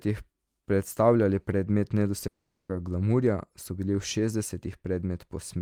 predstavljali predmet nedosegljivega glamurja, so bili v šestdesetih predmet